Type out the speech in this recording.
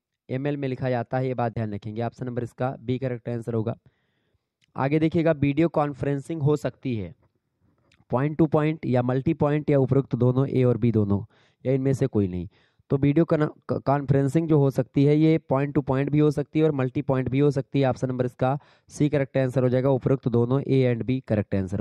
M L में लिखा जाता है ये बात ध्यान रखेंगे ऑप्शन नंबर इसका बी करेक्ट आंसर होगा आगे देखिएगा वीडियो कॉन्फ्रेंसिंग हो सकती है पॉइंट टू पॉइंट या मल्टी पॉइंट या उपरोक्त दोनों ए और बी दोनों या इनमें से कोई नहीं तो वीडियो कॉन्फ्रेंसिंग जो हो सकती है ये पॉइंट टू पॉइंट भी हो सकती है और मल्टी पॉइंट भी हो सकती है ऑप्शन नंबर इसका सी करेक्ट आंसर हो जाएगा उपरोक्त तो दोनों A and B correct answer